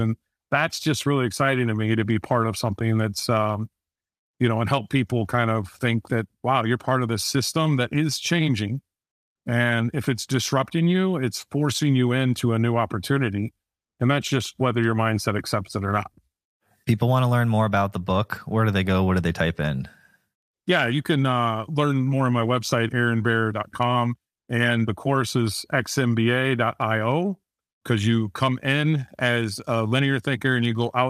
and that's just really exciting to me to be part of something that's, um, you know, and help people kind of think that wow, you're part of this system that is changing, and if it's disrupting you, it's forcing you into a new opportunity. And that's just whether your mindset accepts it or not. People want to learn more about the book. Where do they go? What do they type in? Yeah, you can uh, learn more on my website, aaronbare.com. And the course is xmba.io because you come in as a linear thinker and you go out